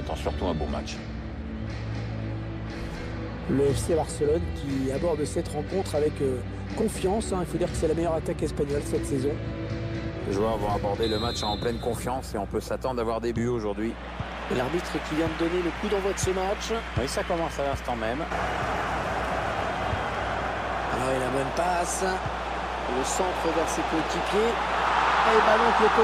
attend surtout un bon match le FC Barcelone qui aborde cette rencontre avec euh, confiance. Hein. Il faut dire que c'est la meilleure attaque espagnole cette saison. Les joueurs vont aborder le match en pleine confiance et on peut s'attendre à avoir des buts aujourd'hui. L'arbitre qui vient de donner le coup d'envoi de ce match. Oui, ça commence à l'instant même. Alors, il la bonne passe. Le centre vers ses coéquipiers. Et ballon qui est